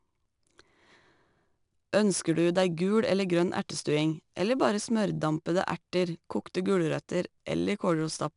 Ønsker du deg gul eller grønn ertestuing - eller bare smørdampede erter, kokte gulrøtter eller kålrotstappe